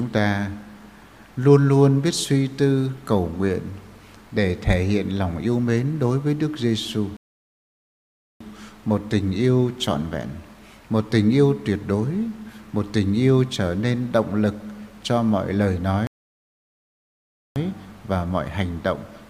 ta luôn luôn biết suy tư, cầu nguyện để thể hiện lòng yêu mến đối với Đức Giêsu, một tình yêu trọn vẹn, một tình yêu tuyệt đối, một tình yêu trở nên động lực cho mọi lời nói và mọi hành động